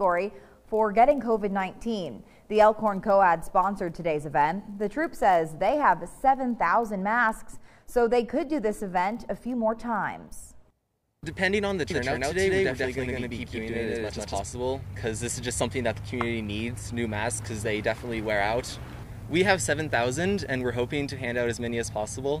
for getting COVID-19. The Elkhorn Coad sponsored today's event. The troop says they have 7,000 masks, so they could do this event a few more times. Depending on the turnout today, we're definitely going to be keep doing it as much as possible because this is just something that the community needs new masks because they definitely wear out. We have 7,000 and we're hoping to hand out as many as possible.